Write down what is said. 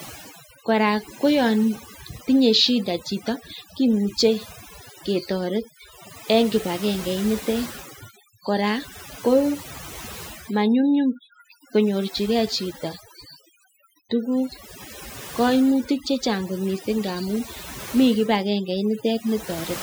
Kora ko yan tinye shida kimuchi ketaret en kip agenge initet. Kora ko ma nyumnyum konyorchigei chito tuguk ,kaimutik che chang' kot missing' ngamun mi kip agenge initet ne tareti